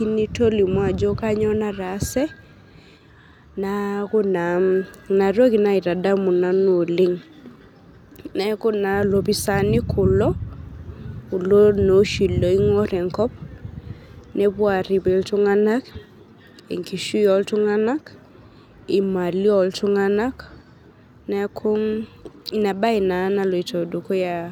tolimu ajo kanyio natase niaku ina toki naitadamu nanu oleng, niaku na ilopisani kulo kulo loshi oingor enkop, nepuo arip iltungana enkishui oltungana imalii oltungana niaku na ina bae ena naloito dukuya